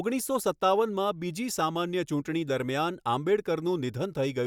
ઓગણીસો સત્તાવનમાં બીજી સામાન્ય ચૂંટણી દરમિયાન આંબેડકરનું નિધન થઈ ગયું